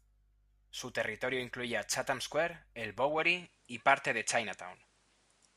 Su territorio incluía Chatham Square, el Bowery y parte de Chinatown.